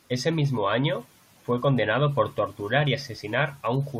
Ese mismo año, fue condenado por torturar y asesinar a un